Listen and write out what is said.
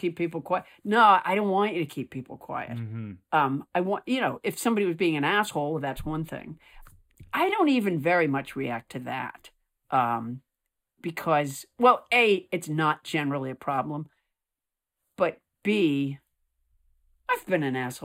keep people quiet no i don't want you to keep people quiet mm-hmm. um i want you know if somebody was being an asshole that's one thing i don't even very much react to that um because well a it's not generally a problem but b i've been an asshole